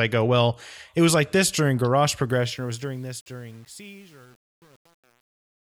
I go, well, it was like this during Garrosh progression or it was during this during Siege or Throne of Thunder.